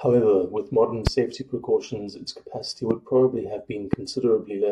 However, with modern safety precautions its capacity would probably have been considerably